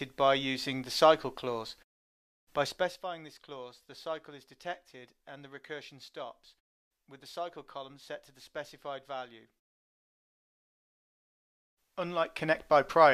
by using the cycle clause. By specifying this clause, the cycle is detected and the recursion stops, with the cycle column set to the specified value. Unlike connect by prior,